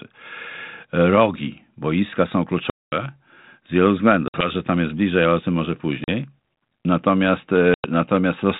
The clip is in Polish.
Rogi boiska są kluczowe z wielu względów. że tam jest bliżej, ale o tym może później. Natomiast, e, natomiast